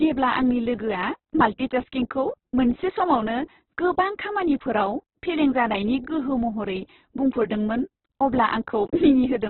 जेब्ला आंनि लोगोआ माल्टिटास्किंखौ मोनसे समावनो गोबां खामानिफोराव फेलें जानायनि गोहो महरै बुंफोरदोंमोन अब्ला आंखौ मिनिहोदोंमोन।